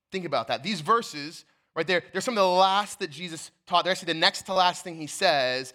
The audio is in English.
Think about that. These verses right there, they're some of the last that Jesus taught. They're actually the next to last thing he says